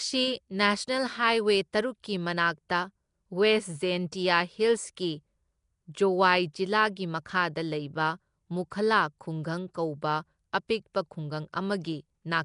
ꯃꯁꯤ national highway ꯇꯔꯨꯛꯀꯤ ꯃꯅꯥꯛꯇ ꯋꯦꯁ ꯖꯦꯟꯇꯤꯌꯥ ꯍꯤꯜꯁꯀꯤ ꯖꯣꯋꯥꯏ ꯖꯤꯂꯥꯒꯤ ꯃꯈꯥꯗ ꯂꯩꯕ ꯃꯨꯈꯂꯥ ꯈꯨꯡꯒꯪ ꯀꯧꯕ ꯑꯄꯤꯛꯄ ꯈꯨꯡꯒꯪ ꯑꯃꯒꯤ